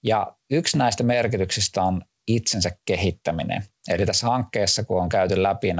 Ja yksi näistä merkityksistä on itsensä kehittäminen. Eli tässä hankkeessa, kun on käyty läpi